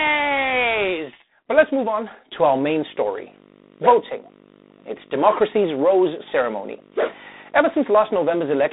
teddies. But let's move on to our main story voting. It's democracy's rose ceremony. Ever since last November's election,